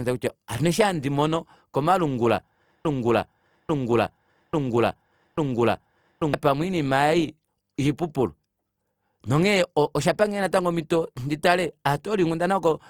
nokupula kutya hano eshi handi mono komalungula napamwe oinima ei oipupulu nonghee oshapange natango omito nditale ovatoolinghundana